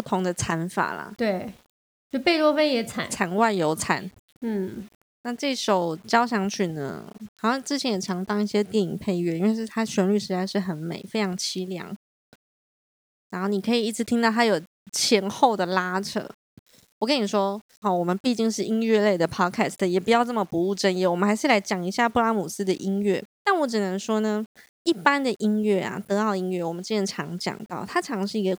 同的惨法啦。对，就贝多芬也惨，惨外有惨。嗯。那这首交响曲呢，好像之前也常当一些电影配乐，因为是它旋律实在是很美，非常凄凉。然后你可以一直听到它有前后的拉扯。我跟你说，好，我们毕竟是音乐类的 podcast，也不要这么不务正业。我们还是来讲一下布拉姆斯的音乐。但我只能说呢，一般的音乐啊，德奥音乐，我们之前常讲到，它常是一个